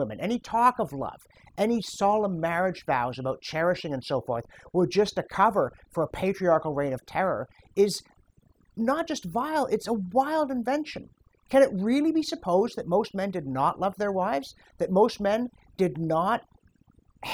women, any talk of love, any solemn marriage vows about cherishing and so forth, were just a cover for a patriarchal reign of terror, is not just vile, it's a wild invention. Can it really be supposed that most men did not love their wives? That most men did not